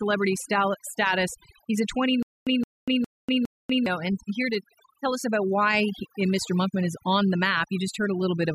celebrity st- status. He's a 29 and here to tell us about why he, uh, Mr. Monkman is on the map. You just heard a little bit of